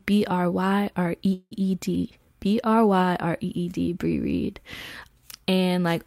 B R Y R E E D. B R Y R E E D. Bree Reed. And like